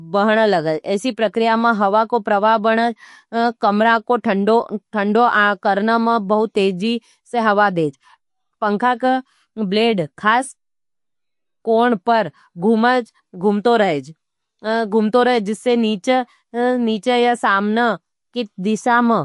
बहना लगे। पंखा के ब्लेड खास कोण पर घूमना लगे तो वो नीचे